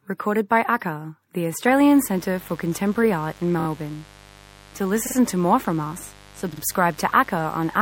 recorded by ACCA, the Australian Centre for Contemporary Art in Melbourne. To listen to more from us, subscribe to ACCA on